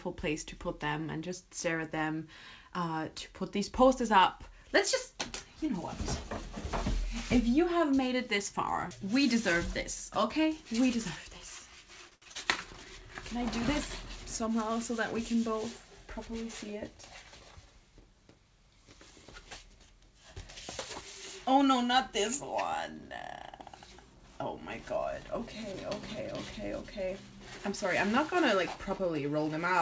place to put them and just stare at them, uh, to put these posters up. Let's just, you know what? If you have made it this far, we deserve this, okay? We deserve this. Can I do this somehow so that we can both properly see it? Oh no, not this one my god. Okay, okay, okay, okay. I'm sorry, I'm not gonna like properly roll them out